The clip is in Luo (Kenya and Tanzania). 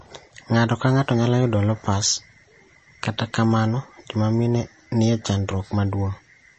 Ng'ato ka ng'ato nyalo yudo lupus, kaka kamano joma mine en nie chandruok maduong'